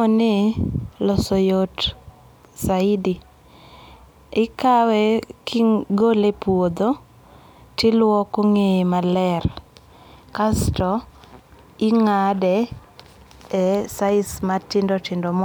ni loso yot saidi. Ikawe kigole e puodho tiluoko ng'eye maler. Kasto ing'ade e size matindo tindo